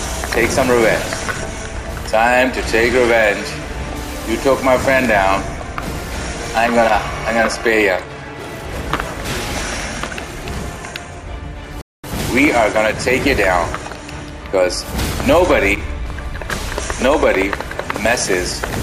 take some revenge. Time to take revenge. You took my friend down. I'm gonna, I'm gonna spare you. We are gonna take you down because nobody, nobody messes